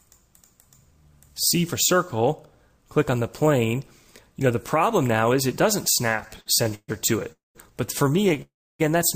C for circle, click on the plane, you know, the problem now is it doesn't snap center to it. But for me, again, that's